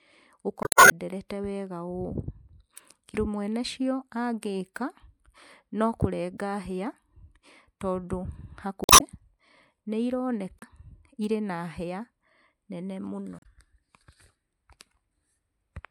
gũkorwo itenderete wega ũũ. Kĩndũ mwene cio angĩka, no kũrenga hĩa tondũ hakuhĩ nĩironeka irĩ na hĩa nene mũno.